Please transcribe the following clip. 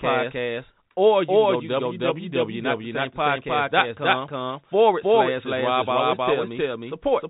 podcast, or you can go www.notthesamepodcast.com forward slash, as Rob always tell me,